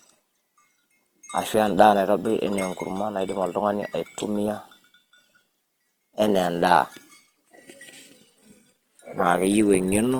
ashu enkurma naidim oltungani aitumia anaa edaa. naa keyieu engeno